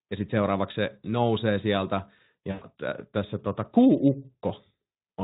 Ja sitten seuraavaksi se nousee sieltä, ja t- tässä tota, kuuukko